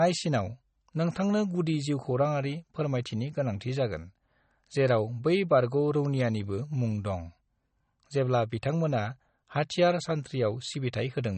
बाङाइसिनाव, नोंथांनो गुदि जिउखौरांआरि फोरामायथिनि गोनांथि जागोन, जेराव बै बारग' रौनियानिबो मुं दं, जेब्ला बिथांमोना हाथियार सान्थ्रियाव सिबिथाइ